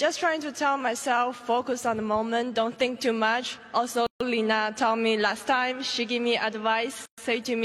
just trying to tell myself focus on the moment, don't think too much. Also, Li Na told me last time she gave me advice, say to